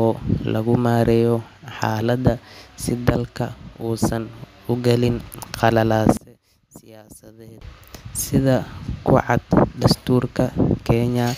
lagu mareyo xalaada dalka u san ugalin qalalase siyasadeed sitha kucaad dasturka kenya